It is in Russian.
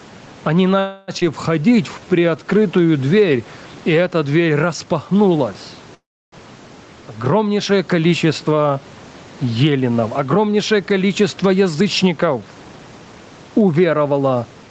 Они начали входить в приоткрытую дверь, и эта дверь распахнулась. Огромнейшее количество еленов, огромнейшее количество язычников уверовало